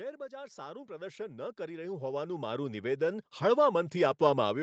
શેરબજાર સારું પ્રદર્શન ન કરી રહ્યું હોવાનું મારું નિવેદન હળવા મનથી આપવામાં આવ્યું